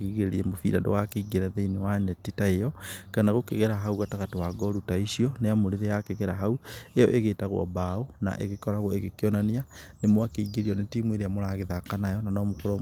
agakĩrigĩrĩria mũbira ndũgakĩingĩre thĩiniĩ wa neti ta ĩyo, kana gũkĩgera hau gatagatĩ wa gũru ta icio, nĩ amu rĩrĩa yakĩgera hau ĩyo ĩgĩtagwo mbaũ na ĩgĩkoragwo ĩgĩkĩonania nĩ mwakĩingĩrio nĩ timu ĩrĩa mũragĩthaka nayo na no mũkorwo